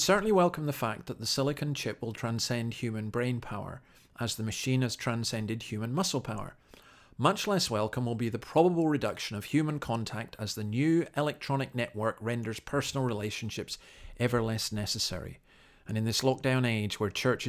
certainly welcome the fact that the silicon chip will transcend human brain power, as the machine has transcended human muscle power, much less welcome will be the probable reduction of human contact as the new electronic network renders personal relationships ever less necessary. And in this lockdown age where churches